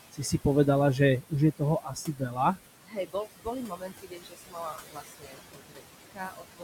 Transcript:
si si povedala, že už je toho asi veľa. Hej, bol, boli momenty, vieš, že som mala vlastne e, dve fitka